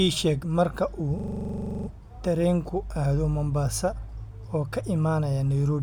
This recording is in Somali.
ii sheeg marka uu tareenku aado mombasa oo ka imanaya nairobi